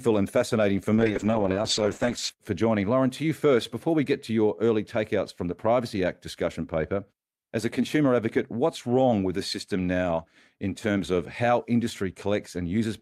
and fascinating for me, if no one else. So thanks for joining. Lauren, to you first, before we get to your early takeouts from the Privacy Act discussion paper, as a consumer advocate, what's wrong with the system now in terms of how industry collects and uses